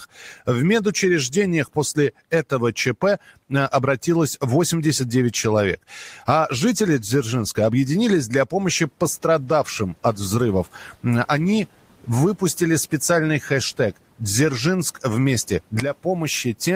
В медучреждениях после этого ЧП э, обратилось 89 человек. А жители Дзержинска объединились для помощи пострадавшим от взрывов. Они выпустили специальный хэштег «Дзержинск вместе» для помощи тем,